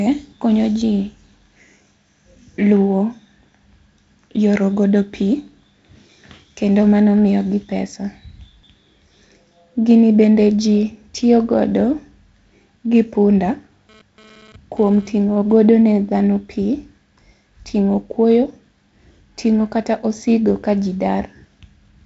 konyo jii luwo yoro godo pii kendo mano miyo gi pesa. Gini bende jii tiyo godo gi punda kuom ting'o godo ne dhano pii ting'o kuoyo ting'o kata osigo ka jii dar.